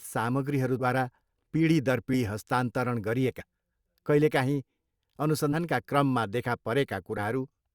सामग्रीहरूद्वारा पीढी दर पिढी हस्तान्तरण गरिएका, कहिलेकाहीँ अनुसन्धानका क्रममा देखा परेकाहरू कुराहरू